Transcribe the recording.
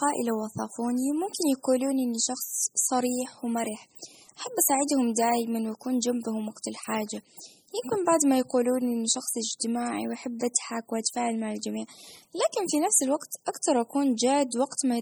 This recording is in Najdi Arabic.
لو وصفوني ممكن يقولون اني شخص صريح ومرح. احب اساعدهم دايما واكون جنبهم وقت الحاجة. يمكن بعد ما يقولون اني شخص اجتماعي واحب اضحك واتفاعل مع الجميع. لكن في نفس الوقت اكثر اكون جاد وقت ما